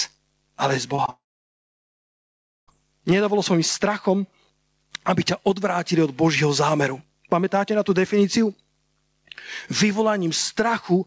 ale z Boha. som im strachom, aby ťa odvrátili od Božieho zámeru. Pamätáte na tú definíciu? Vyvolaním strachu